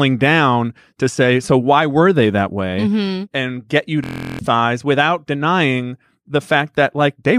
down to say so why were they that way mm-hmm. and get you to empathize without denying the fact that like they